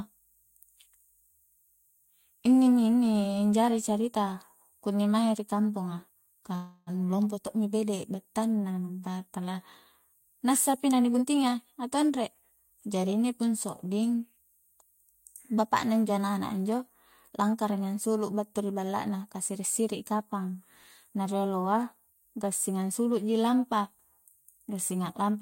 inni-ni-inni anjari carita kunni mae ri kamponga ka nu lompo todomi bede' battang na nampa tala nassapi na ni buntingi atau anre, jari inni pung sodding bapakna injo ana'-ana' a injo langkara mi ansulu battu ri balla na ka sir'siri' i kapang, na rioloa gassing ansulu ji lampa gassing a'lampa